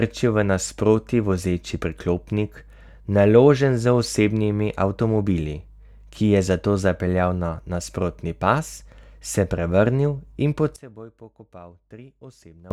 trčil v nasproti vozeči priklopnik, naložen z osebnimi avtomobili, ki je zato zapeljal na nasprotni pas, se prevrnil in pod seboj pokopal tri osebna